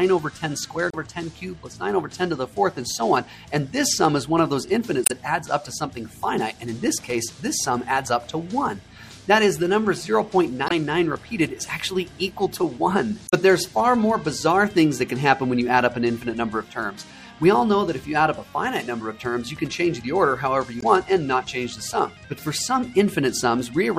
over 10 squared over 10 cubed plus 9 over 10 to the fourth and so on. And this sum is one of those infinite that adds up to something finite. And in this case, this sum adds up to 1. That is, the number 0.999 repeated is actually equal to 1. But there's far more bizarre things that can happen when you add up an infinite number of terms. We all know that if you add up a finite number of terms, you can change the order however you want and not change the sum. But for some infinite sums, rearranging